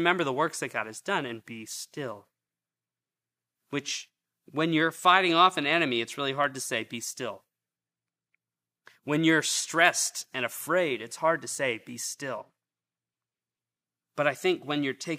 remember the works that God has done and be still. Which, when you're fighting off an enemy, it's really hard to say, be still. When you're stressed and afraid, it's hard to say, be still. But I think when you're taking